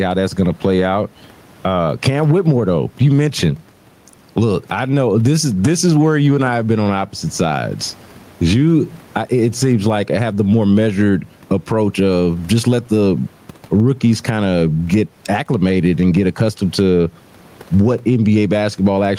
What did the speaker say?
how that's going to play out uh cam whitmore though you mentioned look i know this is this is where you and i have been on opposite sides you, it seems like I have the more measured approach of just let the rookies kind of get acclimated and get accustomed to what NBA basketball